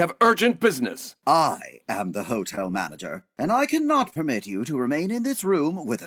have urgent business. I am the hotel manager, and I cannot permit you to remain in this room with a